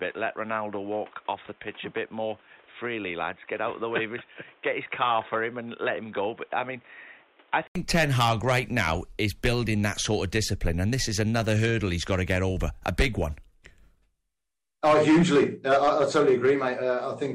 bit, let Ronaldo walk off the pitch a bit more freely, lads. Get out of the way of his, get his car for him and let him go. But I mean, I think Ten Hag right now is building that sort of discipline, and this is another hurdle he's got to get over, a big one. Oh, hugely. Uh, I, I, totally agree, mate. Uh, I think